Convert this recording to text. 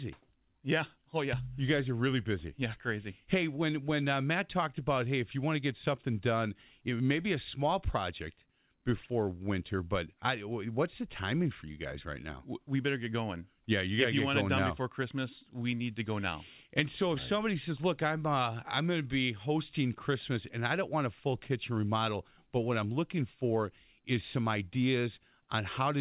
Yeah. Oh yeah. You guys are really busy. Yeah, crazy. Hey, when when uh, Matt talked about hey, if you want to get something done, it may be a small project before winter, but I what's the timing for you guys right now? We better get going. Yeah, you got. If you want it done now. before Christmas, we need to go now. And so, if right. somebody says, "Look, I'm uh, I'm going to be hosting Christmas, and I don't want a full kitchen remodel, but what I'm looking for is some ideas on how to